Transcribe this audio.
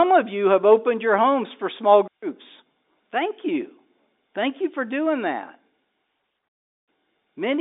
of you have opened your homes for small groups. Thank you. Thank you for doing that. Many